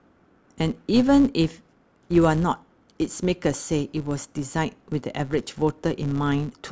and even if you are not its makers say it was designed with the average voter in mind